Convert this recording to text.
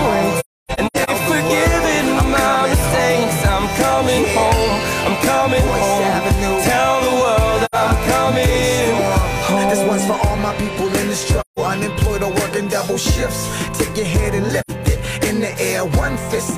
awaits, and they've forgiven my mistakes. I'm coming home, I'm coming home. Tell the world I'm coming home. This one's for all my people in the struggle, unemployed or working double shifts. Take your head and lift it in the air, one fist